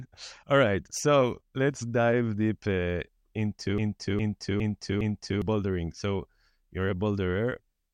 all right, so let's dive deep uh, into, bouldering. So you're a boulderer